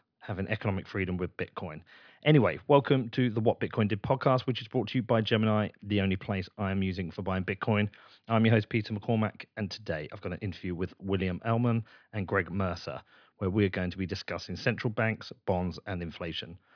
having economic freedom with Bitcoin. Anyway, welcome to the What Bitcoin Did podcast, which is brought to you by Gemini, the only place I am using for buying Bitcoin. I'm your host, Peter McCormack, and today I've got an interview with William Ellman and Greg Mercer, where we're going to be discussing central banks, bonds, and inflation.